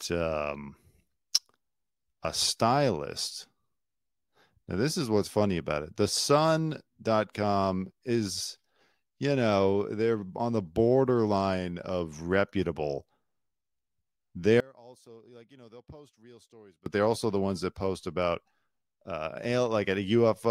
um, a stylist. Now, this is what's funny about it. The sun.com is you know, they're on the borderline of reputable. They're also like, you know, they'll post real stories, but they're also the ones that post about uh al- like at a